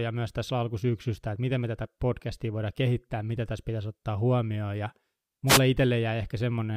ja myös tässä alkusyksystä, että miten me tätä podcastia voidaan kehittää, mitä tässä pitäisi ottaa huomioon ja mulle itselle jäi ehkä semmoinen